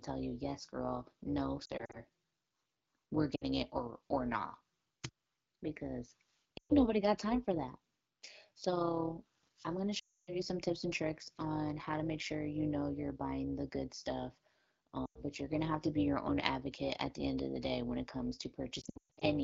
tell you, yes, girl, no, sir, we're getting it or, or not. Nah. Because nobody got time for that. So I'm going to try you some tips and tricks on how to make sure you know you're buying the good stuff. Um, but you're going to have to be your own advocate at the end of the day when it comes to purchasing any